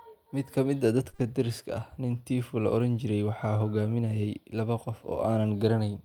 “Mid ka mid ah dadka dariska ah, nin Tifu la odhan jiray, waxa hoggaaminayay laba qof oo aanan garanayn.